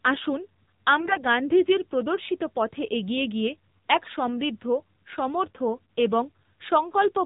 আসুন, আমরা গান্ধীজীর প্রদর্শিত পথে এগিয়ে গিয়ে এক সমৃদ্ধ, সমর্থ এবং সংকল্পবদ্ধ